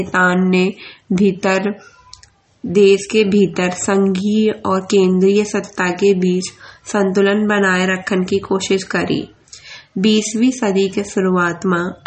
नेताओं ने देश के भीतर संघीय और केंद्रीये सत्ता के बीच संतुलन बनाए राखन की की कोशिश करी। बीसवीं सदी की शुरुआत मा